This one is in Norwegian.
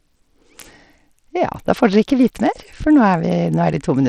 Ja, da får dere ikke vite mer, for nå er vi nå er de to